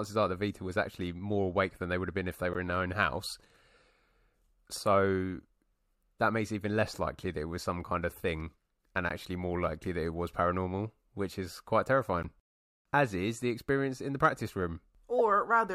are the Vita was actually more awake than they would have been if they were in their own house. So that makes it even less likely that it was some kind of thing and actually more likely that it was paranormal, which is quite terrifying. As is the experience in the practice room. Or rather,